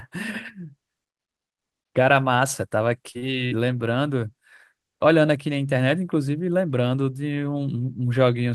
Cara massa, tava aqui lembrando, olhando aqui na internet, inclusive lembrando de um- um- uns joguinhos